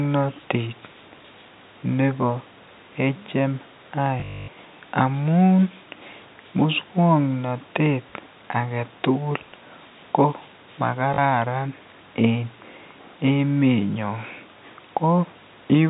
muswoknotet nebo HMI amun muswoknotet agetugul ko makararan en emenyon koo